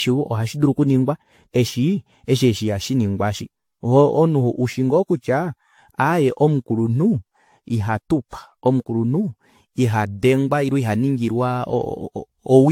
ohashidulu okuningwa eshi eshi eshi ihashinginwa aashi o- o omunhu ushi ngoo kutya aaye omukulunhu ihatukwa omukulunhu ihadengwa ile ihaningila owii